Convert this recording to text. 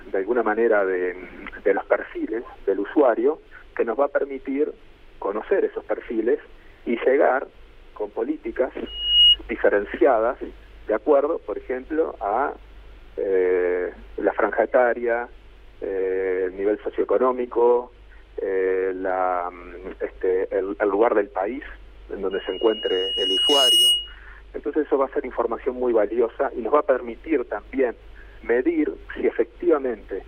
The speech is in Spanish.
de alguna manera de, los perfiles del usuario que nos va a permitir conocer esos perfiles y llegar con políticas diferenciadas de acuerdo, por ejemplo, a eh, la franja etaria, eh, el nivel socioeconómico, eh, este, el, lugar del país en donde se encuentre el usuario. Entonces eso va a ser información muy valiosa y nos va a permitir también medir si efectivamente